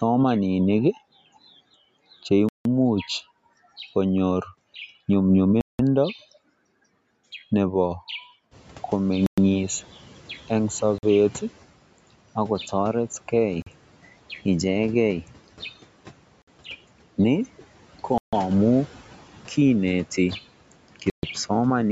kipsomaninik cheimuch konyor nyumnyumindo nepo komeng'is eng' sopet akotoretgei ichegei ni ko amun kiineti kipsomaninik